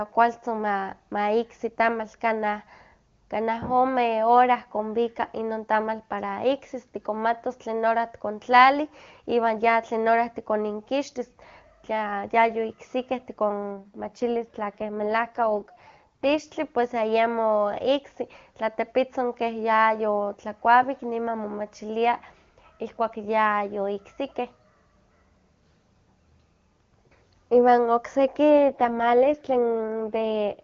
keh kualtzin ma maiksi tamal kanah, kanah ome hora konwika inon tamal para iksis, tikonmatos tlen hora tikontlali iwan ya tlen hora tikoninkixtis tla yayoiksikeh tikonmachilis, tlakeh melahka oktixtli pues ayemo iksi, tla tepitzin keh yayotlakuawik niman momachilia ihkuak yayoiksikeh. Iwan okseki tamales tlen de